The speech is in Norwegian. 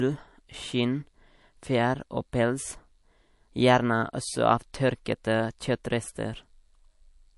, skinn , fjær og pels, gjerne også av tørkete kjøttrester.